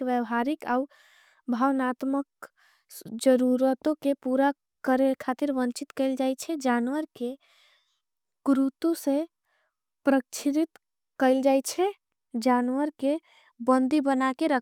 वेवहारिक आउ भावनातमक ज प्रक्षिरित कैल। जाईशे जानवर के बंदी बना के